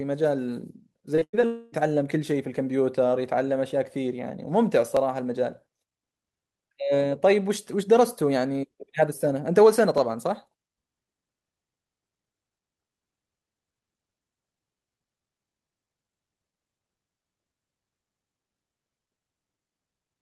مجال زي كذا يتعلم كل شيء في الكمبيوتر يتعلم اشياء كثير يعني وممتع الصراحة المجال أه، طيب وش وش درستوا يعني هذه السنة انت اول سنة طبعا صح